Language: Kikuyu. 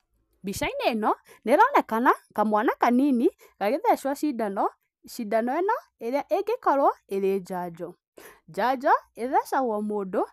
Mbica-inĩ ĩno nĩ ironekana kamwana kanini gagĩthecwo cindano, cindano ĩno ĩrĩa ĩngĩkorwo ĩrĩ njanjo. Njanjo ĩthecagwo mũndũ